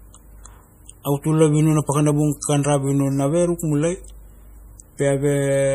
autula vinun na pakana bung kan ra vinun ave ruk mulai, pi ave